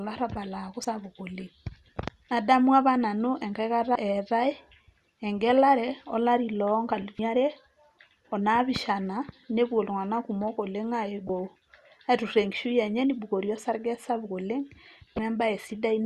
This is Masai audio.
olarabak aaku sapuk oleng'. Adamu apa nanu enkae kata etae egelare olari loo nkalifuni are o naa pishana nepuo iltunganak kumok oleng' aituraa enishui enye nibukori orsage sapuk oleng' embae sidai